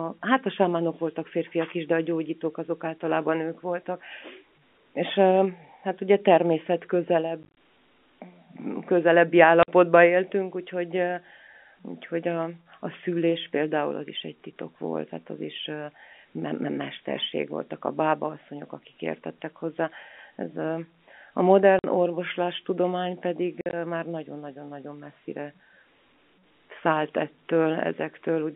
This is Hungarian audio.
hát a sámánok voltak férfiak is, de a gyógyítók azok általában ők voltak. És hát ugye természet közelebb, közelebbi állapotba éltünk, úgyhogy, úgyhogy a, a szülés például az is egy titok volt, hát az is mesterség voltak a asszonyok, akik értettek hozzá. Ez a, a modern orvoslás tudomány pedig már nagyon-nagyon-nagyon messzire szállt ettől, ezektől,